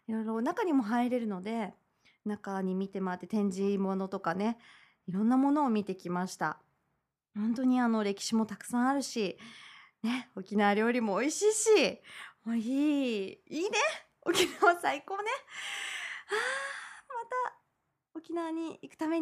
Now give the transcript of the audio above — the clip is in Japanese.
いろいろ中にも入れるので中に見て回って展示物とかねいろんなものを見てきました本当にあの歴史もたくさんあるしね沖縄料理も美味しいしもういいいいね沖縄最高ね。あまた沖縄に行くため